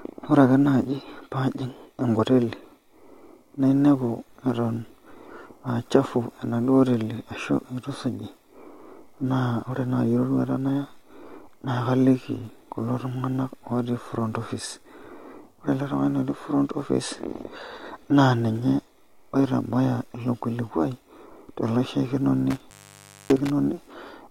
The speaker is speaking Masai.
Ore ake naaji paajing enkoteli nainepu atan achafu enaduo oteli ashu itusuji na ore nai eroruata naya nakaliki kulo tunganak otii front office ore eletungani otii front office na ninye oitabaya ilo kilikuai tolaitashekinoni